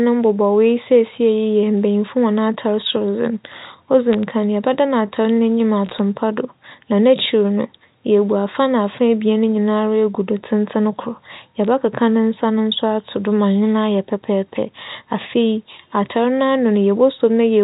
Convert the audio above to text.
no mbobͻwee seisei yi yɛ mbanyimfo hͻn atar sordze no. odzi nkan yɛbɛdan atar no n'enyim ato mpa do na n'ekyir no yeebu afa na afa ebien no nyinara egu do tsentsen kor. Yɛbɛkeka ne nsa no nso ato do ma ͻnye no ayɛ pɛpɛɛpɛr. Afei, atar n'ano no yebosuo mu na yeebu